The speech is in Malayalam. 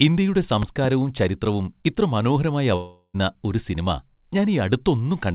ഇന്ത്യയുടെ സംസ്കാരവും ചരിത്രവും ഇത്ര മനോഹരമായി ഒരു സിനിമ ഞാൻ ഈയടുത്തൊന്നും